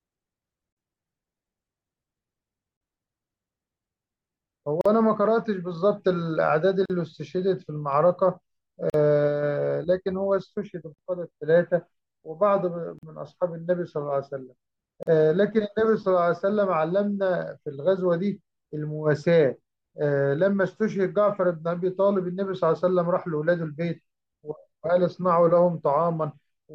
هو أنا ما قرأتش بالظبط الأعداد اللي استشهدت في المعركة آه، لكن هو استشهد القادة الثلاثة وبعض من أصحاب النبي صلى الله عليه وسلم آه، لكن النبي صلى الله عليه وسلم علمنا في الغزوة دي المواساة آه، لما استشهد جعفر بن أبي طالب النبي صلى الله عليه وسلم راح لأولاد البيت وقال اصنعوا لهم طعاما